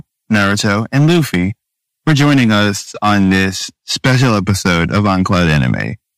Naruto, and Luffy for joining us on this special episode of On Cloud Anime.